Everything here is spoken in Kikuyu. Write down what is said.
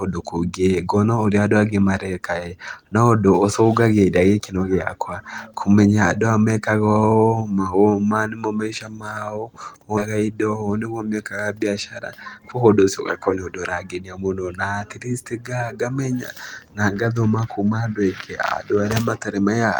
kũndũ kũngĩ-ĩ, ngona ũrĩa andũ angĩ mareka-ĩ, no ũndũ ũcũngagĩrĩria gĩkeno gĩakwa, kũmenya andũ aya mekaga ũũ na ũũ, maya nĩmo maica mao, ũũ mahandaga indo, ũũ nĩguo mekaga mbiacara, kuoguo ũndũ ũcio ũgakorwo nĩ ũndũ ũrangenia mũno na at least ngamenya na ngathoma kuma andũ aingĩ, andũ arĩa matarĩ me a